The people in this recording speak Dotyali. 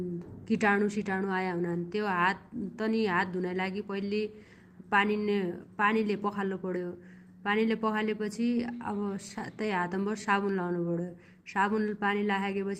किटाणुसिटाणु आया हुनाछन् । त्यो हात तनि हात धुनाइ लागि पैल्ली पानिने -पानीले पखाल्लु पण्यो । पानीले पखालेपछि अब तै हातम्बो साबुन लाउनुपण्यो । साबुन पानी लाइ सगेपछि